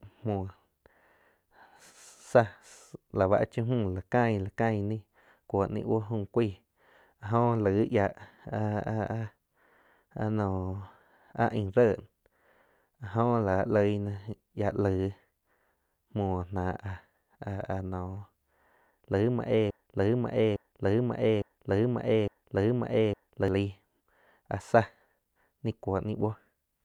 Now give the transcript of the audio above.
muoh tsa, tsa la ba áh cha mü la cain, la cain ni kuoh ni buo fu caig áh laig yia áh-áh áh noh aing réh a jóh la loig ná yiah laig muoh ná áh áh-áh noh laig mhuo éh laig áh tzáh ni cuo ni buoh.